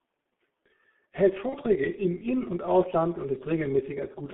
Er hält Vorträge im In- und Ausland und ist regelmäßig als